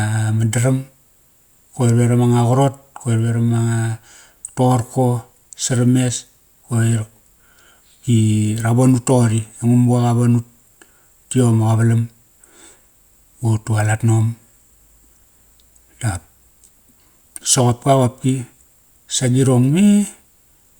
mandaram. Koir veram anga qarot, koir veram anga toqorko. Saram mes, qoir ki ra von ut toqori. Ngumuqa qa von ut ti yom ama qavalam. Ba ut tualat nom. Dap soqop ka qopki sagirong me.